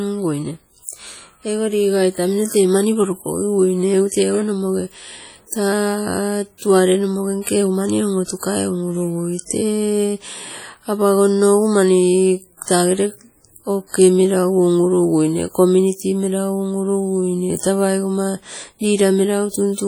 nunnunguine, ego liga itamino tee mani porugogiguine egu tege nomoge taa tuare nomogenke egu mani on-otukai un-urugui tee apagonno egu mani taogere oke meragu un-urugui. Community meragu un-uruguine paigomma leader meragu